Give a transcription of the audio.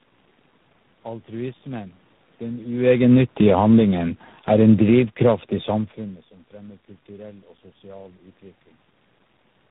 Altruismen, den uegennyttige handlingen, er en drivkraft i samfunnet som fremmer kulturell og sosial utvikling.